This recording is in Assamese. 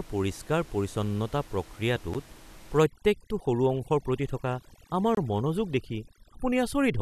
পৰিষ্কাৰ-পৰিচ্ছন্নতা প্ৰক্ৰিয়াটোত প্ৰত্যেকটো সৰু অংশৰ প্ৰতি থকা আমাৰ মনোযোগ দেখি আপুনি আচৰিত